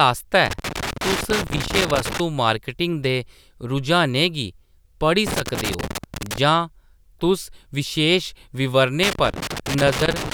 आस्तै, तुस विशेवस्तु मार्केटिंग दे रुझानें गी पढ़ी सकदे ओ, जां तुस बशेश विवरणें पर नजर